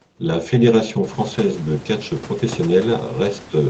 La Fédération française de catch professionnel reste